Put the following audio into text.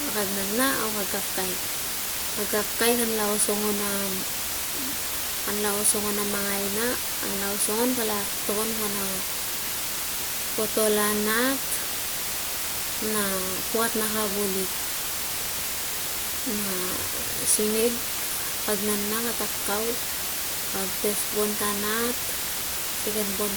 nana, au kag kakai. Kag kakai kanla osongon am kanla osongon a mang aina, kanla osongon kanla tokon kana potol a nat na puat na kavulik. Na singig kag nana kata kau na kag fes bon ta nat, secon bon